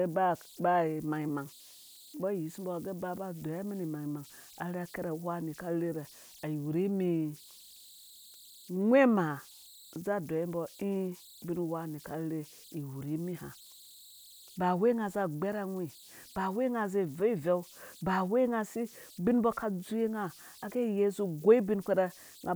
mbɔ gɛ ba imangmang mbɔ yisumbɔ gɛ ba ba deyiwa mɛn imangmang arherha kerh. wani ka rherha rhɛ iwu rhi mii ghwɛ ma za deyiwa mɛn imangmang arherha kerhe wani ka rherhe rhɛ iwu rhi. mii ghwɛ ma za deyiwe mbɔ i ubin wani ka rherhe iwurhi mi ha ba wai nga za gbɛr ahwu ba wei nga zi veu iveu ba wei nga zi ubin mbɔ ka dzowe nga agɛ yei zi goi wɛrhe nga